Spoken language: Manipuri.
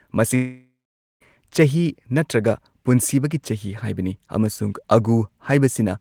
ꯃꯁꯤꯒꯤ ꯆꯍꯤ ꯅꯠꯇ꯭ꯔꯒ ꯄꯨꯟꯁꯤꯕꯒꯤ ꯆꯍꯤ ꯍꯥꯏꯕꯅꯤ ꯑꯃꯁꯨꯡ ꯑꯒꯨ ꯍꯥꯏꯕꯁꯤꯅ